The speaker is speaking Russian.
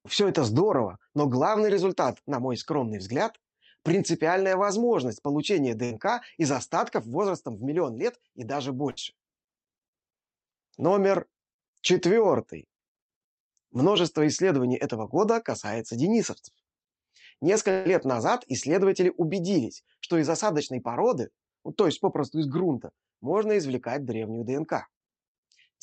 Все это здорово, но главный результат, на мой скромный взгляд, принципиальная возможность получения ДНК из остатков возрастом в миллион лет и даже больше. Номер четвертый. Множество исследований этого года касается денисовцев. Несколько лет назад исследователи убедились, что из осадочной породы, ну, то есть попросту из грунта, можно извлекать древнюю ДНК.